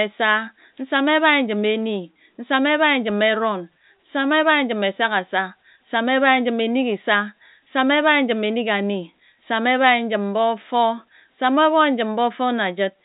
esa. Nsam ebhae njim eni. Nsam ebhae njim enom nsam ebhae njim esaghasa nsam ebhae njim bofo eku esam nji eku na jət